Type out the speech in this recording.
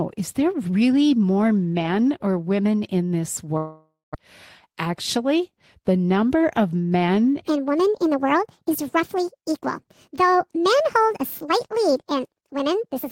is there really more men or women in this world? Actually, the number of men and women in the world is roughly equal, though men hold a slight lead and women, this is a very